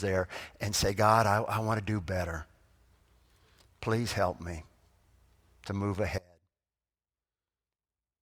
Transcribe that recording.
there and say, God, I, I want to do better. Please help me to move ahead.